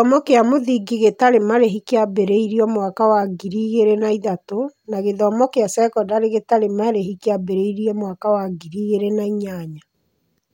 kĩa mũthingi gĩtarĩ marĩhi kĩambĩrĩirio mwaka wa ngiri igĩrĩ na ithatũ, na gĩthomo kĩa sekondarĩ gĩtarĩ marĩhi kĩambĩrĩirio mwaka wa ngiri igĩrĩ na inyanya